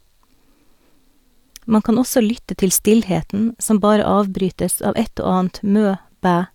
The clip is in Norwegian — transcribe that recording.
Man kan også lytte til stillheten, som bare avbrytes av ett og annet mø, bæ